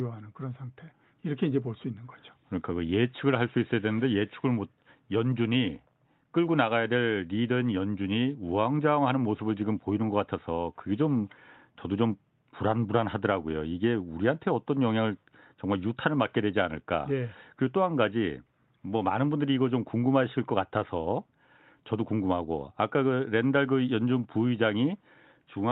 두려워하는 그런 상태. 이렇게 이제 볼 수 있는 거죠. 그러니까 그 예측을 할 수 있어야 되는데 예측을 못 연준이 끌고 나가야 될 리더인 연준이 우왕좌왕하는 모습을 지금 보이는 것 같아서 그게 좀 저도 좀 불안불안하더라고요. 이게 우리한테 어떤 영향을 정말 유탄을 맞게 되지 않을까. 네. 그리고 또 한 가지 뭐 많은 분들이 이거 좀 궁금하실 것 같아서 저도 궁금하고 아까 그 렌달 그 연준 부의장이